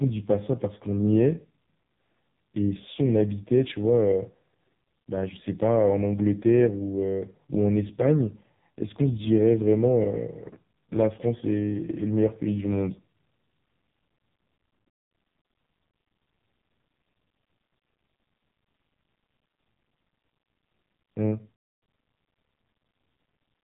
dit pas ça parce qu'on y est? Et si on habitait, tu vois, euh, bah, je sais pas, en Angleterre ou, euh, ou en Espagne, est-ce qu'on se dirait vraiment euh, la France est, est le meilleur pays du monde? Hein